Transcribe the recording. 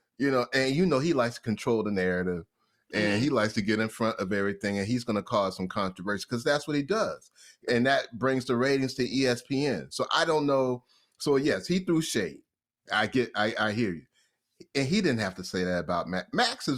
you know, and you know he likes to control the narrative, and mm-hmm. he likes to get in front of everything, and he's going to cause some controversy because that's what he does, and that brings the ratings to ESPN. So I don't know. So yes, he threw shade. I get, I, I hear you, and he didn't have to say that about Max. Max is